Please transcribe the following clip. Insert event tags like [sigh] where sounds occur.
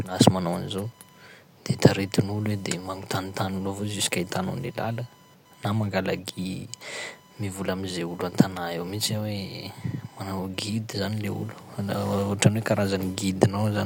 plasy manao an'izao? De taritin'olo i, de magnontanintany olo avao jusk'ahitanao an'le làla, na mangala gui- [noise] mivola am'izay olo an-tanà eo mitsy aho hoe- manao guide zany le olo, manao ohatran'ny hoe karazany guide-nao zany